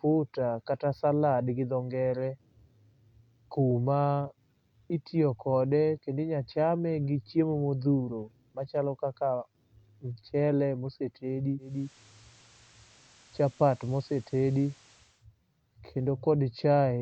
mafuta kata salad gi dho ngere kuma itiyo kode kendo inya chame gi chiemo modhuro machalo kaka mchele mosetedi, chapat mosetedi kendo kod chai